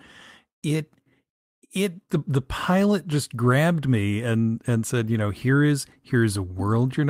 It it the, the pilot just grabbed me and and said, you know, here is here is a world you're